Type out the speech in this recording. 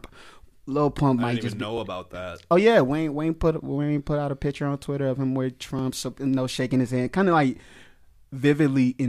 Lil Pump I might just be, know about that. Oh yeah, Wayne Wayne put Wayne put out a picture on Twitter of him with Trump, so, you know, shaking his hand, kind of like vividly